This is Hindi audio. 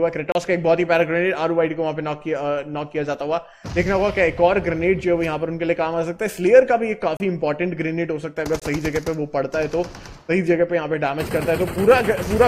हुआ क्रेटॉस का एक बहुत ही प्यारा ग्रेनेड आर को वहाँ पे नॉक किया नॉक किया जाता हुआ देखना होगा क्या एक और ग्रेनेड जो है वो यहाँ पर उनके लिए काम आ सकता है स्लेयर का भी एक काफ़ी इंपॉर्टेंट ग्रेनेड हो सकता है अगर सही जगह पर वो पड़ता है तो सही जगह पर यहाँ पे डैमेज करता है तो पूरा पूरा